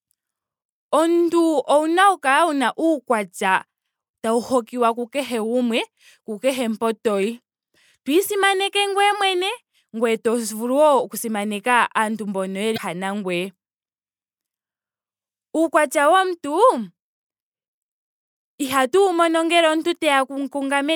Omuntu owuna oku kala wuna uukwatya tawu hokiwa ku kehe gumwe kukehe mpo to yi. To isimaneke ngweye mwene ngoye to vulu wo oku simaneka aantu mboka yeli pooha nangoye. Uukwatya womuntu ihatu wu mono ngele omuntu teya kungame